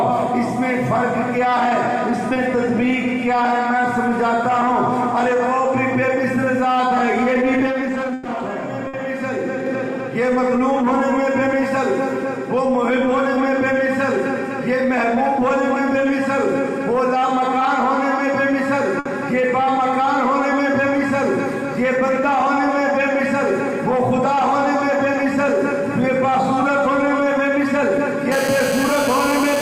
इसमें फ़र्क क्या है इसमें तस्वीर क्या है मैं समझाता हूँ अरे वो भी बेमिसर जात है ये भी मखलूम होने में बेमिसल वो मुहिम होने में बेमिसल ये महबूब होने में बेमिसल वो लामकान होने में बेमिसल ये बामकान होने में बेमिसल ये बंदा होने में बेमिसल वो खुदा होने में बेमिसल ये बासूर